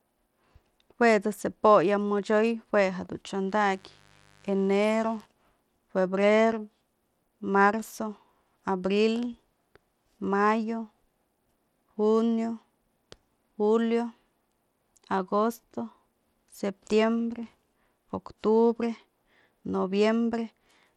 Jue ëjt's je po'o du ya mochoyë jue jedun chyondakyë enero, febrero, marzo, abril, mayo, junio, julio, agosto, septiembre, octubre, noviembre,